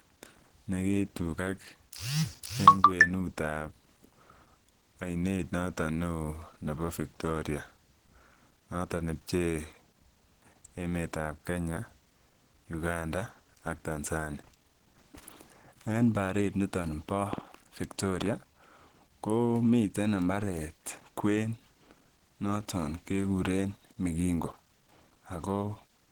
negitugak en kwenut ab oinet noton neo nebo Victoria noton nebchee emet ab Kenya, Uganda ak Tanzania, en bariit niton bo Victoria ko miten mbaret kwen noton kekuren migingo ago